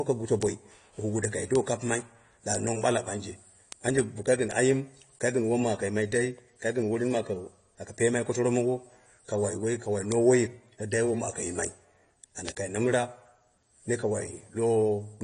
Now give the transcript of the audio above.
bo ka gute boi don kai do kapɨ mai ɗaa nong ɓala ɓanje ɓanje bo kai gɨn ayim ka gɨn wom aka yimai dai kai gɨn worin mɨ aka peemai ko toro mongo ka wai woi, ka wai nong woyi, la dai wom aka yimai anya kai na mɨra me ka wai lowo